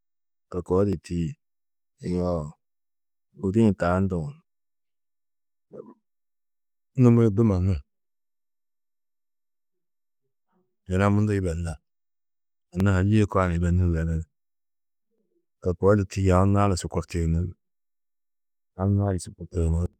to koo di tîyi. Yoo gudi-ĩ taa ndo, numi-ĩ du mannu yina mundu yibenar. Anna-ã ha yîe kaa ni yibenuru yibe, to koo di tîyi aũ naani šukurtiyini, aũ naani šukurtiyini.